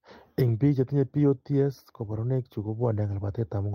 Eng' biik chetinye POTS kaborunoik chu kobwone ak labatete ab